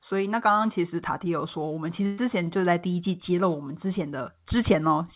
所以，那刚刚其实塔提有说，我们其实之前就在第一季揭露我们之前的之前哦，